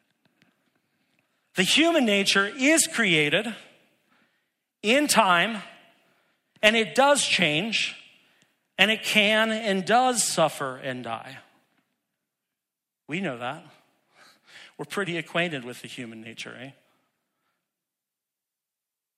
The human nature is created in time, and it does change, and it can and does suffer and die. We know that. We're pretty acquainted with the human nature, eh?